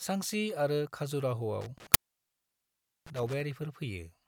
सांची आरो खाजुराह'आव दावबायारिफोर फैयो।